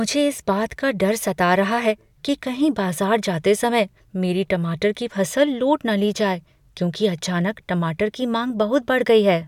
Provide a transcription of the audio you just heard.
मुझे इस बात का डर सता रहा है कि कहीं बाजार जाते समय मेरी टमाटर की फसल लूट न ली जाए क्योंकि अचानक टमाटर की मांग बहुत बढ़ गई है।